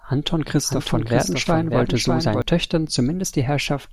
Anton Christoph von Werdenstein wollte so seinen Töchtern zumindest die Herrschaft